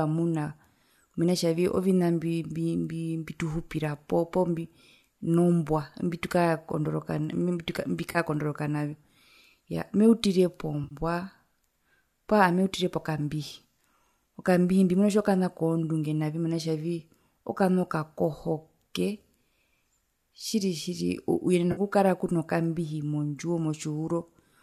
mbimbamuna mena rokutja oo ovina mbi mbi mbituhupira poo po po nombua mbitukaa mbitukara okondoroka navyo iya meutire pombua poo aaha meutire pokambihi, okambihi mbimuna kutja okana kozondunge mena rokutjavii okana okakohookee tjiri tjiri uyenena okukara kuno kambihi mondjiwo motjihuro,